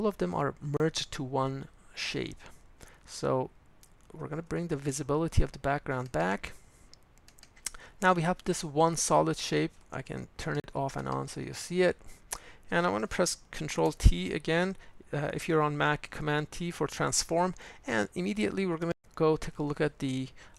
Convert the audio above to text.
of them are merged to one shape. So we're going to bring the visibility of the background back. Now we have this one solid shape. I can turn it off and on so you see it. And I want to press Control T again. Uh, if you're on Mac, Command T for transform. And immediately we're going to go take a look at the